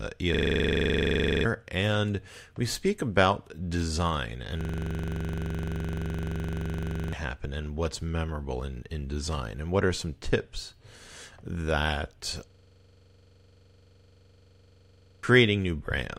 ESPN's reporter, and we speak about design and happen and what's memorable in, in design and what are some tips that creating new brands